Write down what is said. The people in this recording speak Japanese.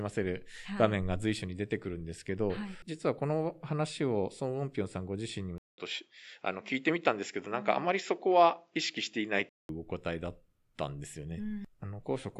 ませる場面が随所に出てくるんですけど、はい、実はこの話を、ソン・ウォンピョンさんご自身にもちょっとあの、聞いてみたんですけど、なんかあまりそこは意識していないというお答えだったんですよね。うん、あの、高所